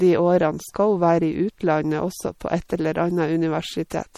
de årene skal hun være i utlandet også, på et eller anna universitet.